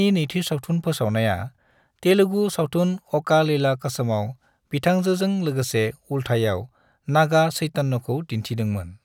नैथि सावथुन फोसावनाया, तेलुगु सावथुन ओका लैला कोसमाव बिथांजोजों लोगोसे उल्थायाव नागा चैतन्यखौ दिन्थिदोंमोन।